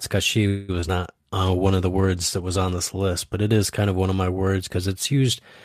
natsukashi was not uh, one of the words that was on this list, but it is kind of one of my words because it's used